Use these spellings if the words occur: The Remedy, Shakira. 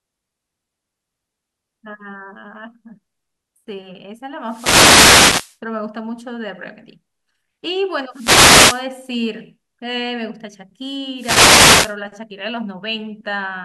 Ah, sí, esa es la más famosa. Pero me gusta mucho The Remedy. Y bueno, ¿qué te puedo decir? Eh, me gusta Shakira. Bueno, pero la Shakira de los 90,